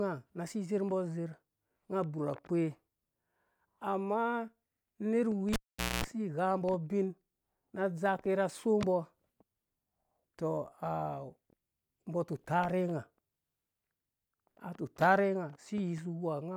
unga na asi uzerhumbɔ azerh unga aburh akpeama unerwi asi ighambɔ ubinna adzake na asombɔ atutarhe unga atutarhe unga si iyisu uwu ha unga